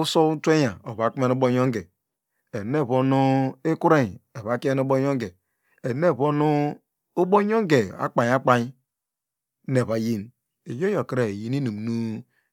usow twenyan ovakmen ubongonge enu evon ikureiny evo kien ubongonge enu evon ubongonge akpany akpany neva yin iyoyokre iyi nuinum nu